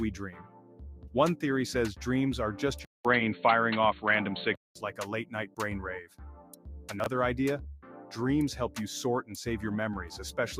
we dream? One theory says dreams are just your brain firing off random signals like a late-night brain rave. Another idea? Dreams help you sort and save your memories, especially